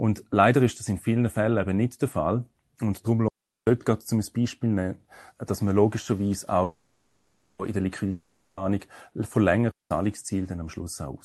Und leider ist das in vielen Fällen eben nicht der Fall. Und darum lohnt dort gerade zum Beispiel nehmen, dass man logischerweise auch in der Liquiditätsplanung von längeren Zahlungszielen dann am Schluss auch